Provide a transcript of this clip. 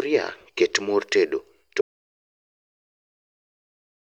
ket mor tedo to maliet